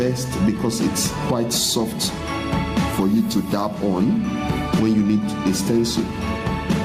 best because it's quite soft for you to dab on when you need a stencil.